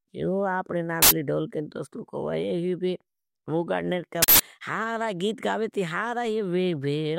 यो आपने नानली ढोल कें तो स्लुखो वाई। यही भी वोगाणने का हारा गीत कावेती हारा ये वेराज